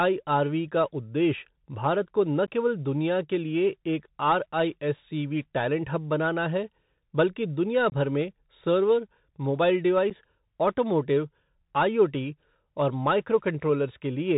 DIRV का उद्देश्य भारत को न केवल दुनिया के लिए एक आरआईएससीवी टैलेंट हब बनाना है, बल्कि दुनिया भर में server, mobile device, automotive, IoT और माइक्रोकंट्रोलर्स के लिए